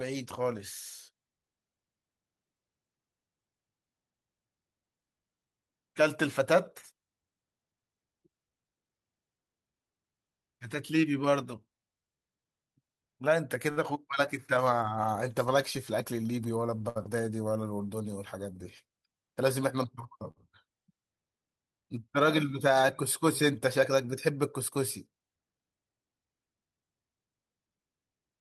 بعيد خالص كلت الفتات فتات ليبي برضه لا انت كده خد بالك انت ما انت مالكش في الاكل الليبي ولا البغدادي ولا الاردني والحاجات دي انت لازم احنا نفكر. انت راجل بتاع الكسكسي انت شكلك بتحب الكسكسي